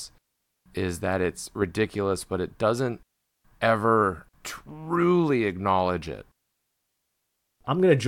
is that it's ridiculous, but it doesn't ever truly acknowledge it. I'm going to